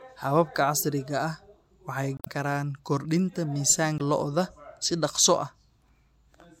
Hababka casriga ahi waxay karaan kordhinta miisaanka lo'da si dhakhso ah.